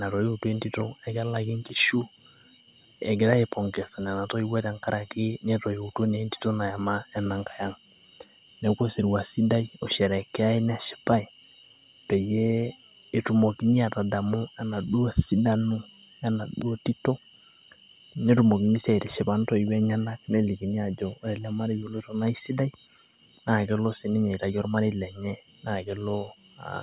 entito ekelaki nkishu, egirae aipongesa nena toiwuo.